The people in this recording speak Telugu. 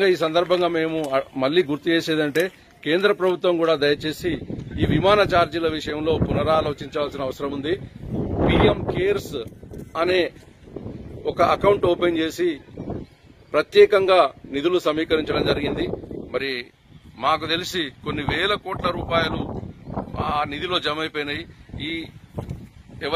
ఈ సందర్భంగా మేము మళ్ళీ గుర్తు చేసేదంటే కేంద్ర ప్రభుత్వం కూడా దయచేసి ఈ విమాన ఛార్జీల విషయంలో పునరాలోచించాల్సిన అవసరం ఉంది పిఎం కేర్స్ అనే ఒక అకౌంట్ ఓపెన్ చేసి ప్రత్యేకంగా నిధులు సమీకరించడం జరిగింది మరి మాకు తెలిసి కొన్ని వేల కోట్ల రూపాయలు ఆ నిధిలో జమ అయిపోయినాయి ఈ